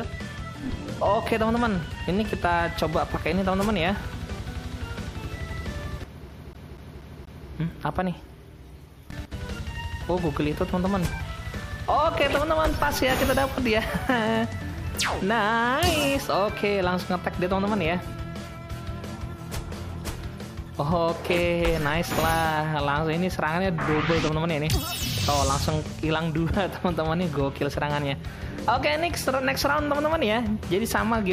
Oke, teman-teman. Ini kita coba pakai ini teman-teman ya. Hmm, apa nih? Oh, Google itu teman-teman. Oke, teman-teman, pas ya kita dapat ya. nice. Oke, langsung ngetek dia teman-teman ya. Oke, nice lah. Langsung ini serangannya double teman-teman ini. Oh, langsung hilang dua teman-teman nih gokil serangannya. Oke, next next round teman-teman ya. Jadi sama